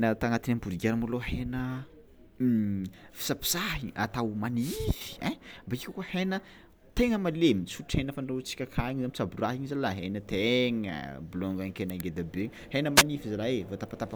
ata agnatin'ny hamburger malôha hena fisapisahiny atao magnify hein bakeo koa hena tegna malemy, tsy ôhatry hena fandrahoatsika akagny amy tsaboraha igny zalah hena tegna bolongan-kena ngeda be, hena manify zalah, voatapatapaky